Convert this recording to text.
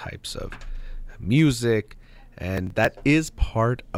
types of music. And that is part